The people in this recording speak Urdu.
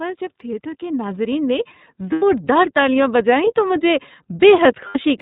پر جب تھیٹر کے ناظرین نے زور دار تالیاں بجائیں تو مجھے بے حد خوشی کا